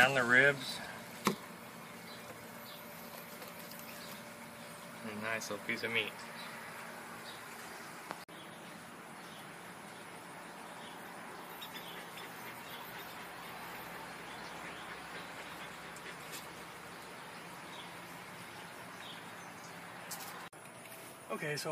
the ribs. And a nice little piece of meat. Okay, so